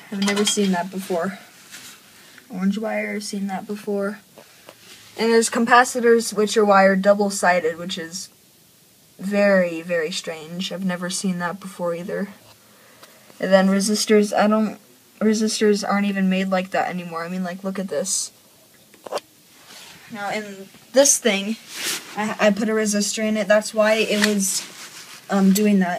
I've never seen that before. Orange wire, seen that before. And there's capacitors which are wired double-sided, which is very, very strange. I've never seen that before either. And then resistors, I don't, resistors aren't even made like that anymore. I mean, like, look at this. Now, in this thing, I, I put a resistor in it. That's why it was um, doing that